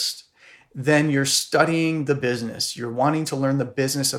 then you're studying the business. You're wanting to learn the business of